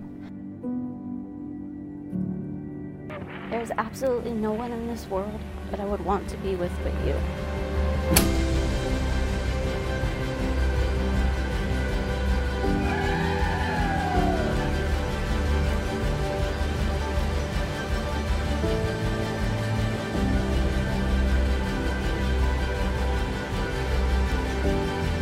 There's absolutely no one in this world that I would want to be with but you.